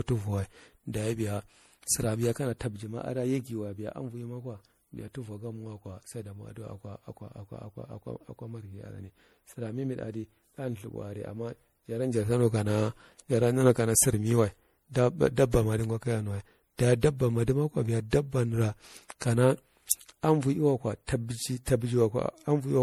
tuvowa daye beya sir kana beya avoi wako ta biji adayaghi be tuvo gan mawa ko aduwa ako marghi yama sira me me thūgth adi lthudth boa are amma jarian jar ja muka ma jar tamu ka sir mewa dabba madi ofhao kajanu daye dabba ma di kajanako daye dabba ma avoi